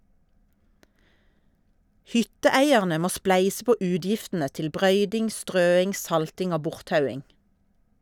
Hytteeierne må spleise på utgiftene til brøyting, strøing, salting og borttauing.